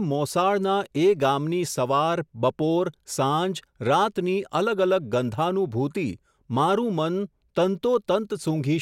મોસાળના એ ગામની સવાર, બપોર, સાંજ, રાતની અલગ અલગ ગંધાનુભૂતિ મારું મન તંતોતંત સૂંધી